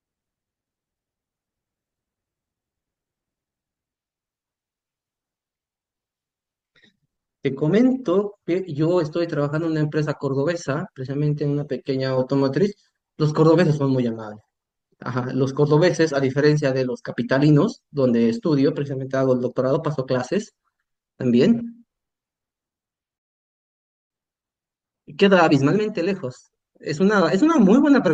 Te comento que yo estoy trabajando en una empresa cordobesa, precisamente en una pequeña automotriz. Los cordobeses son muy amables. Ajá, los cordobeses, a diferencia de los capitalinos, donde estudio, precisamente hago el doctorado, paso clases también, queda abismalmente lejos. Es una, es una muy buena